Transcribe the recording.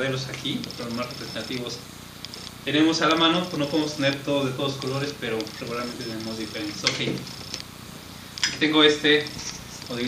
modelos aquí, los más representativos tenemos a la mano, pues no podemos tener todos de todos colores, pero regularmente tenemos diferentes. Ok, tengo este modelito